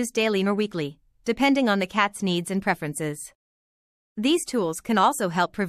daily or weekly, depending on the cat's needs and preferences. These tools can also help